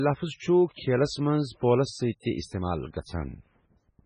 لفٕظ چھُ کھیلَس منٛز پولَس سۭتۍ تہِ استعمال گژھَان۔